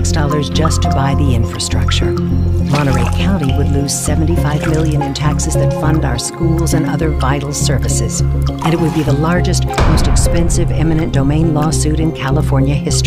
dollars just to buy the infrastructure. Monterey County would lose 75 million in taxes that fund our schools and other vital services. And it would be the largest, most expensive eminent domain lawsuit in California history.